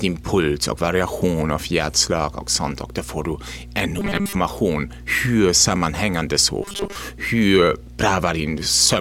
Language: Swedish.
din puls och variation av hjärtslag och sånt och då får du ännu mer information hur sammanhängande sov du, hur bra var din